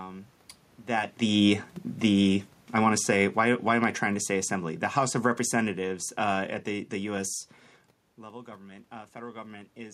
that the, the I want to say, why, why am I trying to say assembly? The House of Representatives uh, at the, the U.S. level government, uh, federal government,